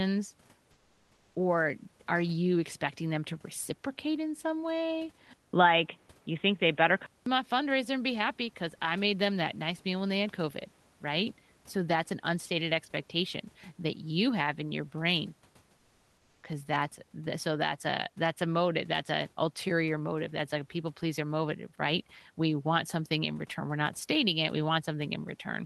Or are you expecting them to reciprocate in some way? Like, you think they better come to my fundraiser and be happy because I made them that nice meal when they had COVID, right? So that's an unstated expectation that you have in your brain because that's so that's a that's a motive that's an ulterior motive that's like a people pleaser motive right we want something in return we're not stating it we want something in return